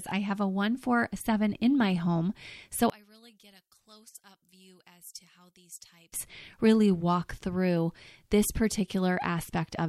I have a one, four, seven in my home. So I really get a close up view as to how these types really walk through this particular aspect of